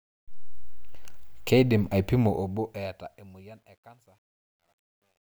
Keidim aipimo obo eeta emoyian e cancer arashuu meeta.